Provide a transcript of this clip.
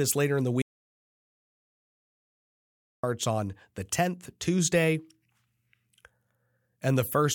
this later in the week, starts on the 10th, Tuesday. And the first